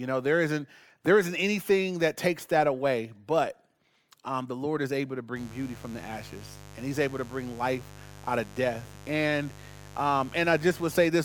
know, there isn't there isn't anything that takes that away, but um, the Lord is able to bring beauty from the ashes, and He's able to bring life out of death. And um, and I just would say this